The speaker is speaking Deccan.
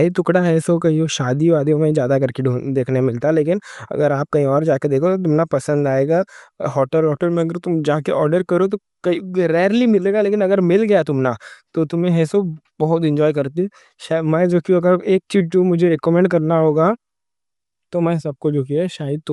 ٹکڑا ہے سو شادی وادیوں میں زیادہ کر کے دیکھنے ملتا۔ لیکن اگر آپ کہیں اور جا کے دیکھو، تمہیں پسند آئے گا، ہاتھو ہاتھ جا کے آرڈر کرو، ریئرلی ملے گا۔ لیکن اگر مل گیا تم نا تو تم ہے سو بہت انجوائے کرتے۔ اگر ایک چیز تو مجھے ریکومنڈ کرنا ہوگا تو میں سب کو، جو کہ ہے، شاہی